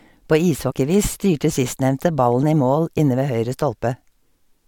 På ishockeyvis styrte sistnevnte ballen i mål inne ved høyre stolpe.